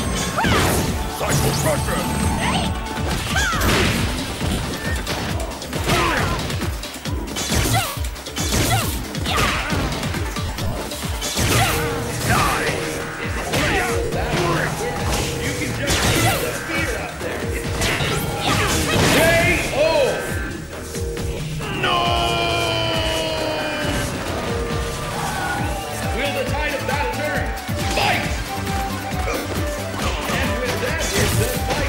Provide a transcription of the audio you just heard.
Cycle Psycho pressure!